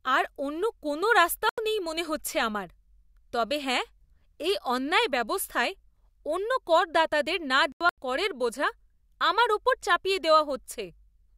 আর অন্য কোনও রাস্তাও নেই মনে হচ্ছে আমার, তবে হ্যাঁ এই অন্যায় ব্যবস্থায় অন্য করদাতাদের না করের বোঝা আমার ওপর চাপিয়ে দেওয়া হচ্ছে।